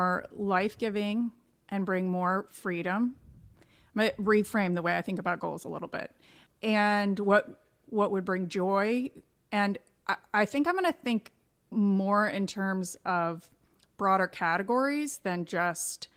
life giving and bring more freedom? I'm going to reframe the way I think about goals a little bit. And what what would bring joy? And I, I think I'm going to think more in terms of broader categories than just